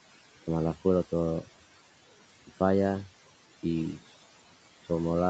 Amala fola to hufaya i somola